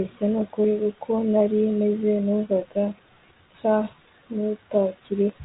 nukuri uko nari meze numvaga nsa nutakiriho